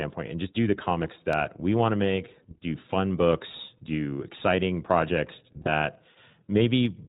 standpoint and just do the comics that we want to make, do fun books, do exciting projects that maybe